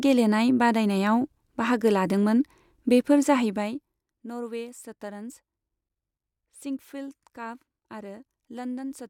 गेलेनाय बादायनायाव बाहागो लादोंमोन बेफोर जाहैबाय नर्वे शतरन्ज, सिंकफील्ड काप आरो लन्दन